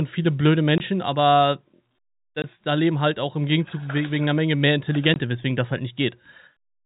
viele blöde Menschen, aber das, da leben halt auch im Gegenzug wegen einer Menge mehr Intelligente, weswegen das halt nicht geht.